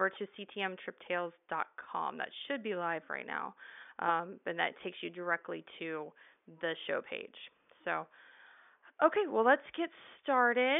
to ctmtriptales.com. That should be live right now. Um, and that takes you directly to the show page. So, okay, well, let's get started.